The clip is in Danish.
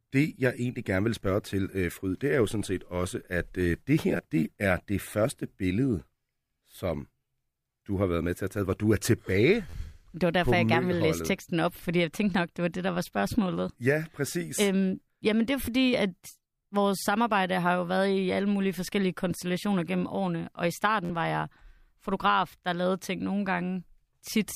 det, jeg egentlig gerne vil spørge til, øh, Fryd, det er jo sådan set også, at øh, det her, det er det første billede, som du har været med til at tage, hvor du er tilbage det var derfor, jeg gerne ville læse teksten op, fordi jeg tænkte nok, det var det, der var spørgsmålet. Ja, præcis. Øhm, jamen, det er fordi, at vores samarbejde har jo været i alle mulige forskellige konstellationer gennem årene, og i starten var jeg fotograf, der lavede ting nogle gange tit